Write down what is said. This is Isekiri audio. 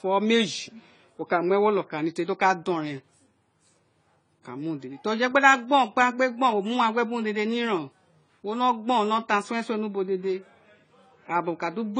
fo meeji wo ka mu ewo loka ni feri oka don ran ti o gba gba da gborou mo mu uweague biri urun dede ni ren o no gbo ron gbe ta dede ira bobo wo ka du gbu